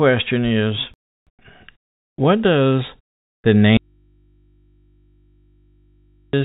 question is what does the name does